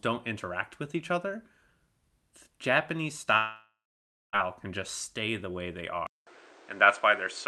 don't interact with each other, Japanese style style can just stay the way they are. And that's why there's so many